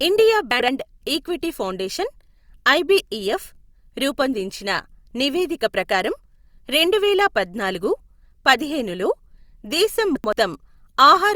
India brand equity foundation, IBEF, రూపొందించిన నివేదిక ప్రకారం, రెండువేల పద్నాలుగు, పదిహేనులో, దేశం మొత్తం ఆహార